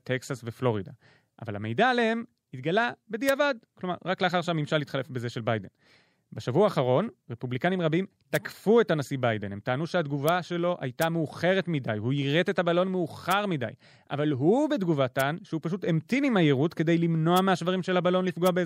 טקסס ופלורידה. אבל המידע עליהם התגלה בדיעבד, כלומר, רק לאחר שהממשל התחלף בזה של ביידן. בשבוע האחרון, רפובליקנים רבים תקפו את הנשיא ביידן. הם טענו שהתגובה שלו הייתה מאוחרת מדי, הוא יירט את הבלון מאוחר מדי. אבל הוא בתגובה טען שהוא פשוט המתין עם היירוט כדי למנוע מהשברים של הבלון לפגוע